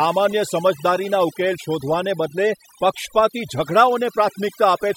સામાન્ય સમજદારીના ઉકેલ શોધવાને બદલે પક્ષપાતી ઝઘડાઓને પ્રાથમિકતા આપે